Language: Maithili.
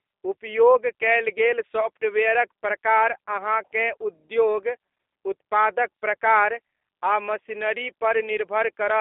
उपयोग कयल गेल सॉफ्टवेयरक प्रकार अहाँकेँ उद्योग, उत्पादक प्रकार, आ मशीनरीपर निर्भर